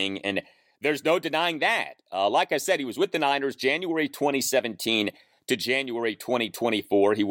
And there's no denying that. Uh, like I said, he was with the Niners January 2017 to January 2024. He